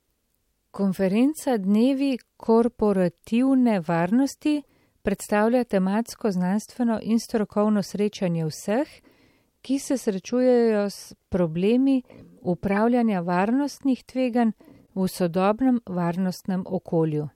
Konferenca Dnevi korporativne varnosti predstavlja tematsko znanstveno in strokovno srečanje vseh, ki se srečujejo s problemi upravljanja varnostnih tveganj v sodobnem varnostnem okolju.